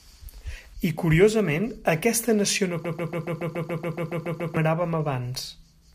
I curiosament, aquesta nació no enumeràvem abans.